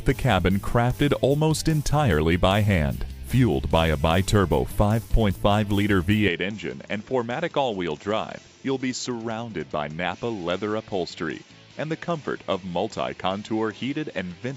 the cabin crafted almost entirely by hand. Fueled by a bi-turbo 5.5-liter V8 engine and 4MATIC all-wheel drive, you'll be surrounded by Napa leather upholstery and the comfort of multi-contour heated and